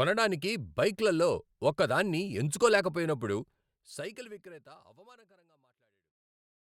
కొనడానికి బైక్లలో ఒకదాన్ని ఎంచుకోలేకపోయినప్పుడు సైకిల్ విక్రేత అవమానకరంగా మాట్లాడాడు,